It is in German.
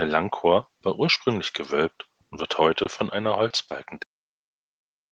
Langchor war ursprünglich gewölbt und wird heute von einer Holzbalkendecke